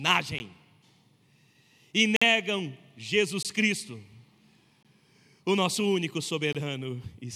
E negam Jesus Cristo, o nosso único soberano e